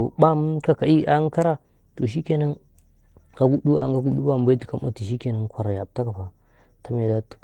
ƃam ka ka'i ayam kara to shikenan ka gubɗu ayam ka gubɗu ƃambai shikenan kwaro kyabtakafa tame da dikka